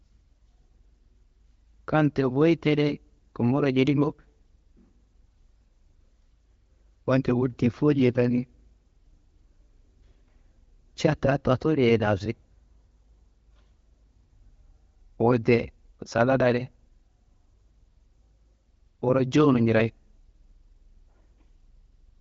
kan tefoyit tedi kumburo jedi bowo wette wuyi woli tufoyit tanu. Ca taa ndottoriyiye dawusi, wette saladadi wuro jowuro njirayi,